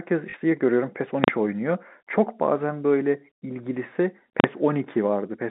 işte ya görüyorum PES 13 oynuyor. Çok bazen böyle ilgilisi PES 12 vardı. PES